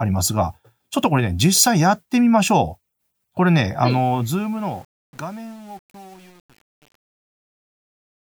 ありますがちょっとこれね実際やってみましょう。これね、はい、あの Zoom の画面を共有という機能があって